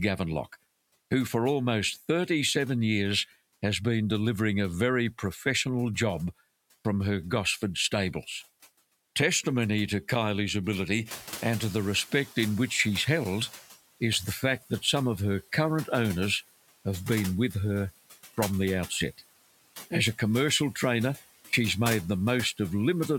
Gavinlock, who for almost 37 years has been delivering a very professional job from her Gosford stables. Testimony to Kylie's ability and to the respect in which she's held is the fact that some of her current owners have been with her from the outset. As a commercial trainer, she's made the most of limited